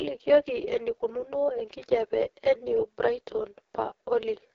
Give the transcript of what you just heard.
tolikioki enikununo enkijape ee new brighton pa olly